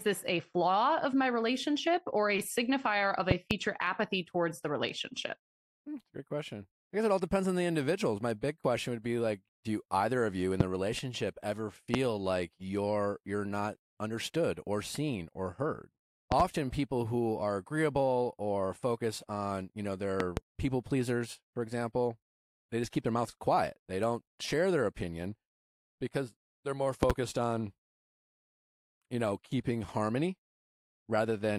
this a flaw of my relationship or a signifier of a future apathy towards the relationship? Hmm, great question. I guess it all depends on the individuals. My big question would be like, do either of you in the relationship ever feel like you're you're not understood or seen or heard? Often people who are agreeable or focus on, you know, their people pleasers, for example, they just keep their mouths quiet. They don't share their opinion because they're more focused on you know, keeping harmony rather than,